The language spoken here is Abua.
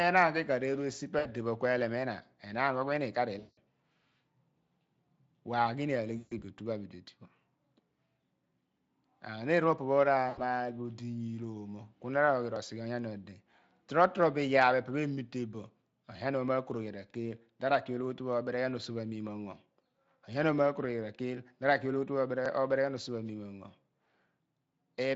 enaan ku ikaar eru esi pa depho ku elem ina ku enaan pho ku ina ikaar ilem waghi ni alegheri ipe otu pho abidi odi pho aniir pho opo pho maal pho odiiny iilomo ku na ro ghi ro sighe onyani odi toro toro bo iyaar phe epe pho wa ka bo po onyani pho ma kereglian ra keel na ra ki ologiote pho obere ghian osoph amiim ongho